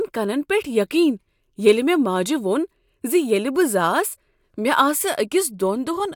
کنن پیٹھ یقین ییٚلہ مےٚ ماجہ ووٚن ز ییٚلہ بہٕ زاس، مےٚ آسہٕ أکس دۄن دۄہن